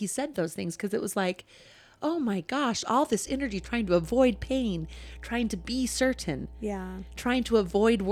said those things because it was like, oh my gosh, all this energy trying to avoid pain, trying to be certain, yeah, trying to avoid